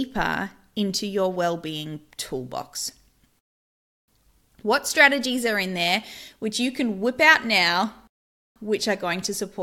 deeper into your well-being toolbox what strategies are in there which you can whip out now, which are going to support